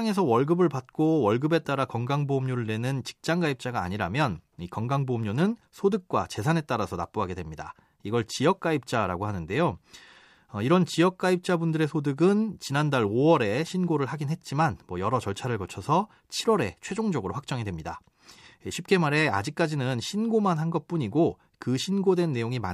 월급을 받고 월급에 따라 건강보험료를 내는 직장가입자가 아니라면 이 건강보험료는 소득과 재산에 따라서 납부하게 됩니다. 이걸 지역가입자라고 하는데요. 어, 이런 지역가입자분들의 소득은 지난달 5월에 신고를 하긴 했지만 뭐 여러 절차를 거쳐서 7월에 최종적으로 확정이 됩니다. 예, 쉽게 말해 아직까지는 신고만 한 것뿐이고 그 신고된 내용이